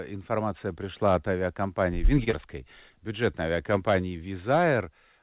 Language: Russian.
информация пришла от авиакомпании, венгерской бюджетной авиакомпании «Визайр».